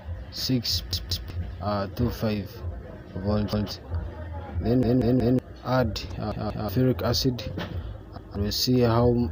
6.25 uh, volts then we shall add uh, sulfuric acid and we'll see how